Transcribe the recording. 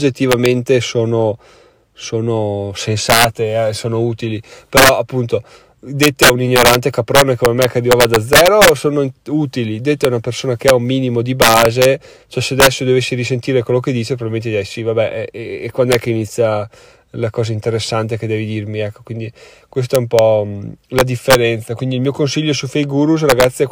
oggettivamente sono, sono sensate, eh, sono utili, però appunto dette a un ignorante caprone come me che arrivava da zero sono utili, dette a una persona che ha un minimo di base, cioè se adesso dovessi risentire quello che dice probabilmente direi sì vabbè e, e quando è che inizia la cosa interessante che devi dirmi. Ecco, quindi questa è un po' mm, la differenza. Quindi il mio consiglio su Fake Gurus, ragazzi, è